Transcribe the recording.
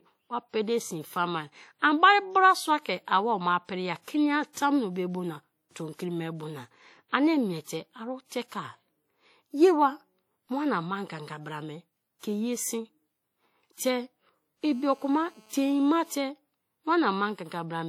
wa pele sin fama an bai brasua ke awoma pri-a keni-nyan tamuno be bu na tomkri be bu na, ani miete aro teke ye wa wana ma gonga bara me ke ye sin te ibioku ma dein ma te wana ma ganga bara